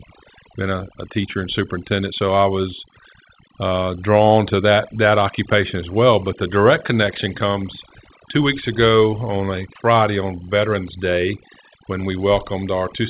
been a, a teacher and superintendent. So I was uh, drawn to that that occupation as well. But the direct connection comes two weeks ago on a Friday on Veterans Day when we welcomed our